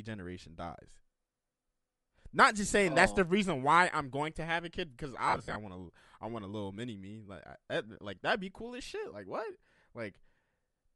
generation dies. Not just saying oh. that's the reason why I'm going to have a kid because obviously I want to I want a little mini me like I, like that'd be cool as shit. Like what? Like